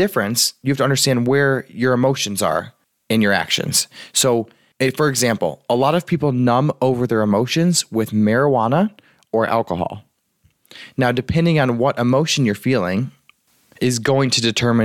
difference. You have to understand where your emotions are in your actions. So, eh, for example, a lot of people numb over their emotions with marijuana or alcohol. Now, depending on what emotion you're feeling, is going to determine